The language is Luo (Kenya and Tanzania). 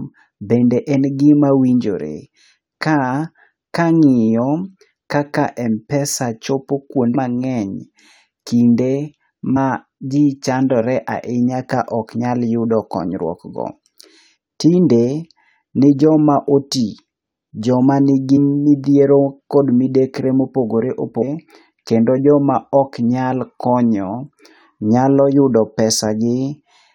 bende en gima winjore. Kaa kang'iyo kaka m-pesa chopo kuonde mang'eny, kinde ma ji chandore ahinya kaok nyal yudo konyruok go. Tinde ni joma oti, joma nigi midhiero kod midekre mopogore opogore, kendo joma ok nyal konyo, nyalo yudo pesagi